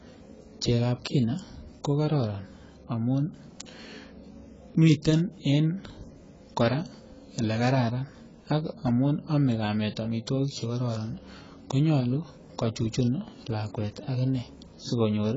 Chekab ko kororon amun miten en Ole Karan ak amun ame kameet amitwogik Che kororon ko nyolu ko chuchun lakwet aginee si konyor